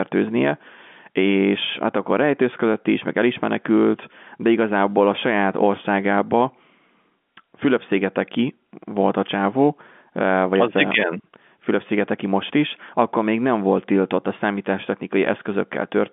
összefertőznie, és hát akkor rejtőzködött is, meg el is menekült, de igazából a saját országába Fülöp-szigeteki volt a csávó, vagy az, igen. Fülöp-szigeteki most is, akkor még nem volt tiltott a számítástechnikai eszközökkel történő